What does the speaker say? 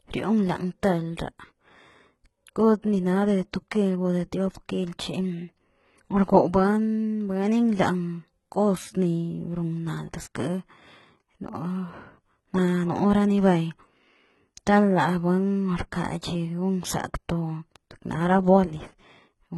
rionlan ter godninade keb kodiotiop chil, orgobuen buenin lan kos ni non land skee noꞌ nanora nibey tala buen ka chego gsakꞌ to naraboli